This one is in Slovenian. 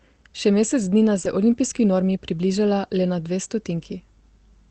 Še mesec dni nazaj se olimpijski normi približala le na dve stotinki.